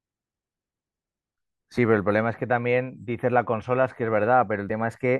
sí, pero el problema es que también dices la consola, es que es verdad, pero el tema es que